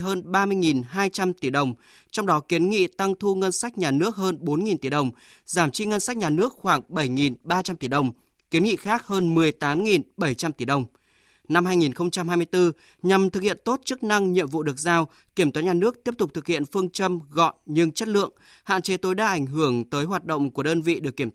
hơn 30.200 tỷ đồng, trong đó kiến nghị tăng thu ngân sách nhà nước hơn 4.000 tỷ đồng, giảm chi ngân sách nhà nước khoảng 7.300 tỷ đồng, kiến nghị khác hơn 18.700 tỷ đồng – năm 2024 nhằm thực hiện tốt chức năng nhiệm vụ được giao, Kiểm toán nhà nước tiếp tục thực hiện phương châm gọn nhưng chất lượng, hạn chế tối đa ảnh hưởng tới hoạt động của đơn vị được kiểm